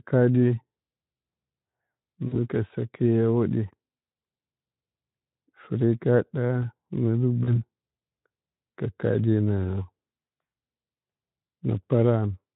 kade hiplusnə ka sake ke a hwaɗa fəre ka ɗa na diplus gbə ka kadye na para ran